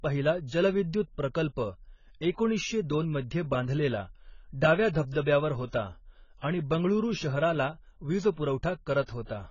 पहिला जलविद्युत प्रकल्प एकोणीसशे दोन मध्ये बांधलेला डाव्या धबधब्यावर होता आणि बंगळुरू शहराला वीजपुरवठा करत होता.